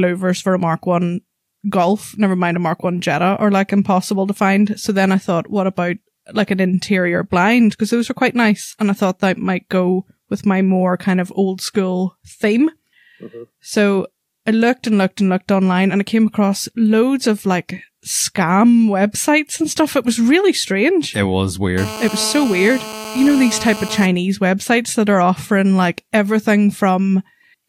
louvers for a Mark One Golf, never mind a Mark One Jetta, are like impossible to find. So then I thought, what about like an interior blind? Because those were quite nice, and I thought that might go with my more kind of old school theme. Mm-hmm. So I looked and looked and looked online, and I came across loads of like scam websites and stuff. It was really strange. It was weird. It was so weird you know these type of Chinese websites that are offering like everything from